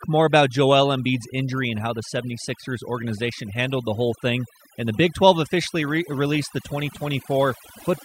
more about Joel Embiid's injury and how the 76ers organization handled the whole thing. And the Big 12 officially re- released the 2024 football